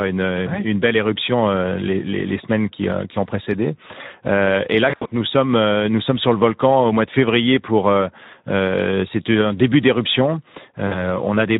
une, une, belle éruption euh, les, les, les, semaines qui, euh, qui ont précédé. Euh, et là, quand nous sommes nous sommes sur le volcan au mois de février pour c'est un début d'éruption. on a des